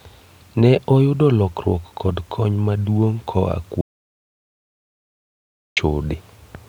Neoyudo lokruok kod kony maduong koa kuom chode.